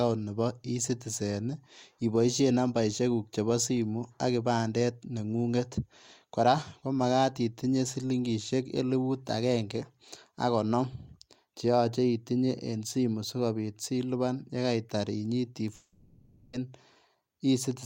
account nebo [ e citizen] i ibaisheen namba guuk chebo simu kora ko magaat itinyei silingisheek elibut agenge ak konom che yachei itinyei en simu sikobiit ilubaan ye kaitaar inyitii en [e